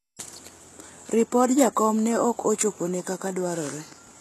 ripod jakom ne ok ochopone kaka dwarore